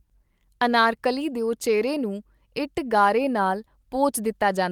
ਅਨਾਰਕਲੀ ਦਿਓ ਚਿਹਰੇ ਨੂੰ ਇੱਟ-ਗਾਰੇ ਨਾਲ ਪੋਚ ਦਿੱਤਾ